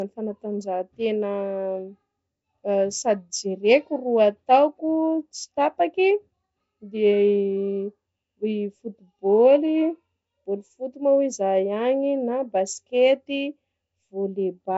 fanatanjahantena sady jereko ro ataoko tsy tapaky de: footbôly, bôly foty moa roy zahagna agny na baskety, volleyball,